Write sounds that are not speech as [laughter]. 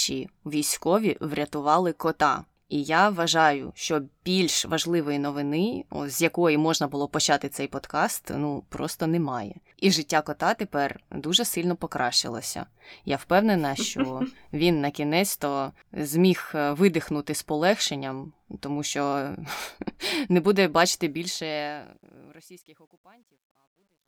військові врятували кота. І я вважаю, що більш важливої новини, з якої можна було почати цей подкаст, ну просто немає. І життя кота тепер дуже сильно покращилося. Я впевнена, що [laughs] він на кінець то зміг е, видихнути з полегшенням, тому що [laughs] не буде бачити більше е, російських окупантів, а буде